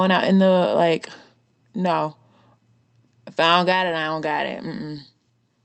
going out in the like. No, if I don't got it, I don't got it. Mm-mm.